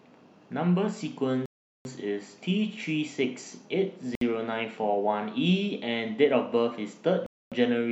Number sequence IS T three six eight Zero nine four one E and Date of birth IS Third January